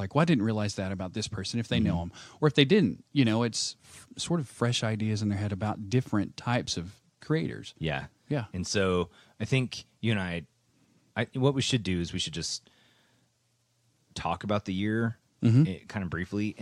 like, "Well, I didn't realize that about this person." If they know mm-hmm. them, or if they didn't, you know, it's f- sort of fresh ideas in their head about different types of creators. Yeah, yeah. And so I think you and I, I what we should do is we should just talk about the year mm-hmm. it, eh, kind of briefly,